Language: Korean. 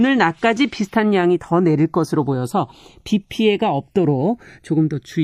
오늘 낮까지 비슷한 양이 더 내릴 것으로 보여서 비 피해가 없도록 조금 더 주의를